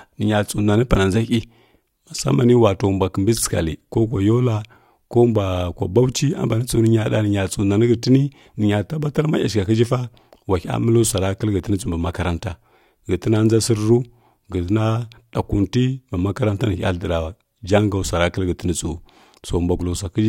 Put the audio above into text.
ninyə tsu nani ɓana ʒəahi musamani wata bwa kəmbi tsakallə ko hulə yola ko bwə kula bauchi a banə tsu ninya da ninya tsu nani hətini ninyə tabatar ma sa wahə məl suara kəlhətinə tsu bə makaranta, hətina nʒə səru, hətinaɗakuti nətini tsu so bwagula sua həʒə